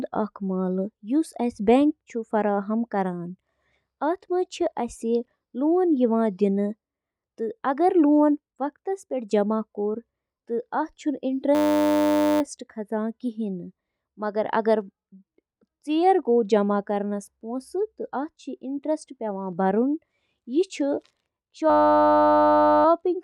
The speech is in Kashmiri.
فلمہِ پٮ۪ٹھ